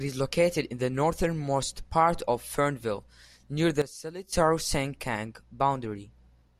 is located in the northernmost part of Fernvale, near the Seletar-Sengkang boundary.